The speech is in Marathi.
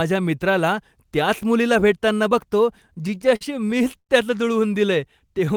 माझ्या मित्राला त्याच मुलीला भेटताना बघतो जिच्याशी मीच त्याचं जुळवून दिलं, तेव्हा